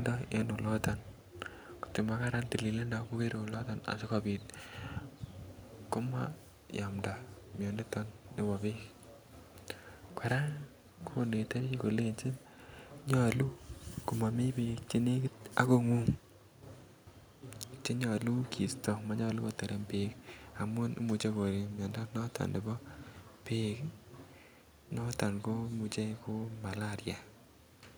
en oloto angot ko makararan tililindo komwoe asi kosibit komayamptagei miando kora konete bik kolenjin nyolu komami Beek Che negit ak kongung Che nyolu kisto monyoluu koterem Beek amun Imuch koree miando noton nebo Beek ii noton ko imuche ko malaria